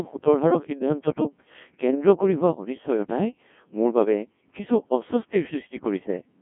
সুতৰ হাৰৰ সিদ্ধান্তটোক কেন্দ্ৰ কৰি হোৱা অনিশ্চয়তাই মোৰ বাবে কিছু অস্বস্তিৰ সৃষ্টি কৰিছে।